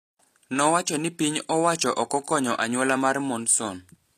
Nowacho ni piny owacho okokonyo anyuola mar Monson.